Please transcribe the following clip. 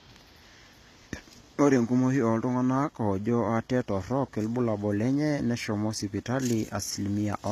ore enkumoi ooltung'anak oojo ate torok irbulabul lenye neshomo sipitali asilimia